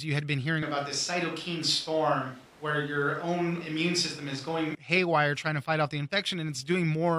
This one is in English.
you had been hearing about this cytokine storm where your own immune system is going haywire trying to fight off the infection and it's doing more